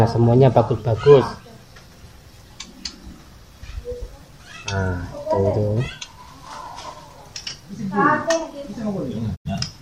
semuanya bagus-bagus Ini.